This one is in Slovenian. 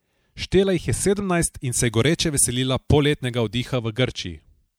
Štela jih je sedemnajst in se je goreče veselila poletnega oddiha v Grčiji.